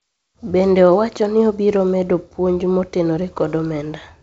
bende owacho ni obiro medo puonj motenore kod omenda